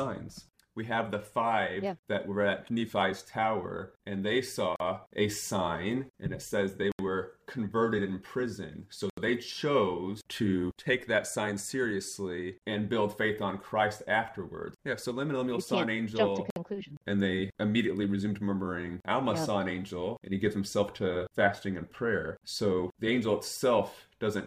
signs. We have the five yeah. that were at Nephi's tower, and they saw a sign, and it says they were converted in prison. So they chose to take that sign seriously and build faith on Christ afterwards. Yeah, so Laman and Lemuel saw an angel. And they immediately resumed murmuring. Alma yeah. saw an angel and he gives himself to fasting and prayer. So the angel itself doesn't